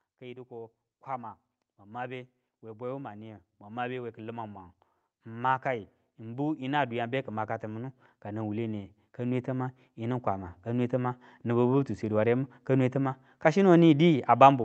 ka yi du ko kwama mwang mabe we bwewu mwan niye, mwan mabe we kilimang mwangu, ng makai ng biu yina dwiyen beki makati minu. Ka nan wuwule niye ka nwe ta mang, yinu kwama ka nwe tamang nibu bibu ti swedu waremu kanwe ta mang. Ka chino ni di a banbu